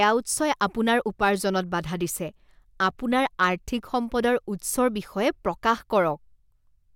উৎসই আপোনাৰ উপাৰ্জনত বাধা দিছে? আপোনাৰ আৰ্থিক সম্পদৰ উৎসৰ বিষয়ে প্ৰকাশ কৰক।